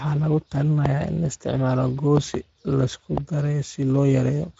Waxaa lagu talinayaa in la isticmaalo goose la isku daray si loo yareeyo